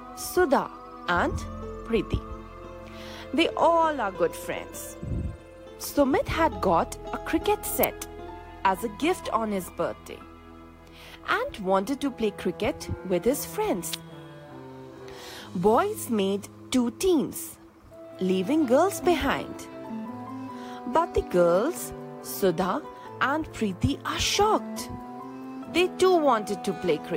Sudha, and Preeti. They all are good friends. Sumit had got a cricket set as a gift on his birthday and wanted to play cricket with his friends. Boys made two teams, leaving girls behind. But the girls, Sudha and Preeti, are shocked they too wanted to play